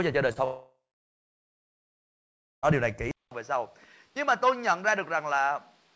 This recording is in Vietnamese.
dành cho đời sống nói điều này kỹ hơn về sau. Nhưng mà tôi nhận ra được rằng là